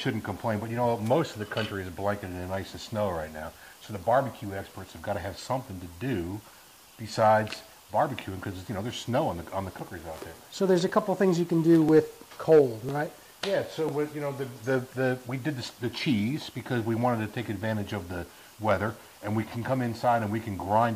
shouldn't complain. But you know, most of the country is blanketed in ice and snow right now. So the barbecue experts have got to have something to do besides barbecuing because you know there's snow on the on the cookers out there. So there's a couple things you can do with cold, right? Yeah, so you know the, the, the we did this, the cheese because we wanted to take advantage of the weather, and we can come inside and we can grind